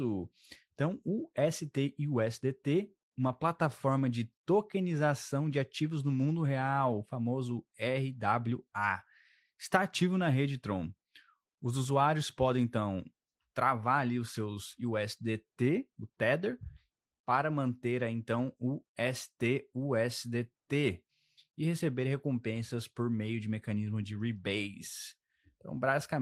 Então, o ST e o USDT, uma plataforma de tokenização de ativos no mundo real, o famoso RWA, está ativo na rede Tron. Os usuários podem, então, travar ali os seus USDT, o Tether, para manter, então, o ST-USDT ter e receber recompensas por meio de mecanismo de rebase. Então, basicamente,